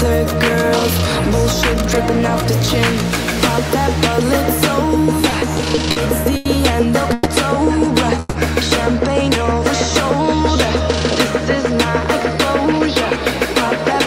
the girls, bullshit dripping off the chin.